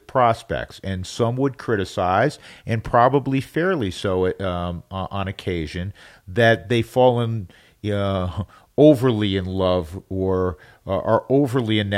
prospects, and some would criticize, and probably fairly so um, on occasion, that they've fallen uh, overly in love or uh, are overly